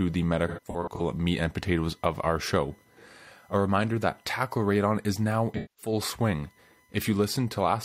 the metaphorical meat and potatoes of our show. A reminder that Tackle Radon is now full swing. If you listened to last